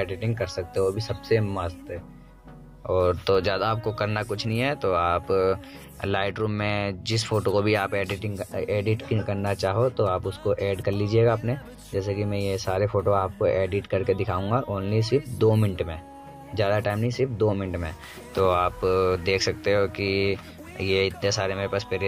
editing कर सकते हो वो भी सबसे मस्त है और तो ज़्यादा आपको करना कुछ नहीं है तो आप लाइट रूम में जिस फ़ोटो को भी आप एडिटिंग एडिट करना चाहो तो आप उसको ऐड कर लीजिएगा अपने जैसे कि मैं ये सारे फ़ोटो आपको एडिट करके दिखाऊंगा ओनली सिर्फ दो मिनट में ज़्यादा टाइम नहीं सिर्फ दो मिनट में तो आप देख सकते हो कि ये इतने सारे मेरे पास पेरे